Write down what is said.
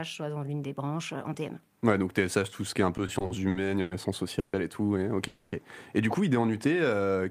soit dans l'une des branches euh, en TM. Ouais, donc TSH, tout ce qui est un peu sciences humaines, sciences sociales et tout. Et, ok. et du coup, idée en UT, euh,